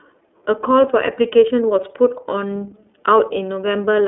a call for application was put on out in November